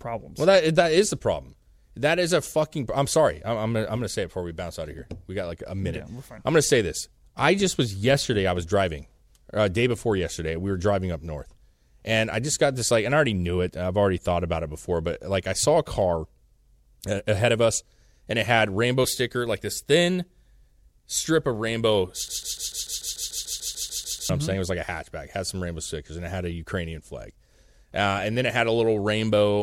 problems. Well, that that is the problem. That is a fucking. I'm sorry. I'm I'm gonna, I'm gonna say it before we bounce out of here. We got like a minute. Yeah, we're fine. I'm gonna say this. I just was yesterday. I was driving, uh, day before yesterday. We were driving up north, and I just got this like, and I already knew it. I've already thought about it before, but like I saw a car a- ahead of us, and it had rainbow sticker, like this thin strip of rainbow stickers know mm-hmm. what I'm mm-hmm. saying? It was like a hatchback, it had some rainbow stickers, and it had a Ukrainian flag. Uh, and then it had a little rainbow